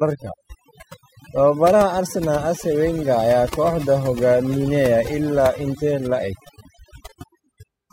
Wararka: Tababaraha Arsenal, Arsene Wenger ayaa kooxda hogaaminaya ilaa intee la eg?